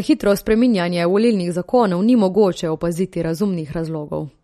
hitro spreminjanje volilnih zakonov ni mogoče opaziti razumnih razlogov.